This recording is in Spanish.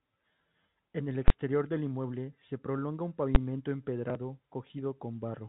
En el exterior del inmueble se prolonga un pavimento empedrado cogido con barro.